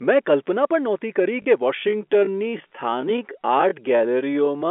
મેં કલ્પના પણ નહોતી કરી કે વોશિંગ્ટનની સ્થાનિક આર્ટ ગેલેરીઓમાં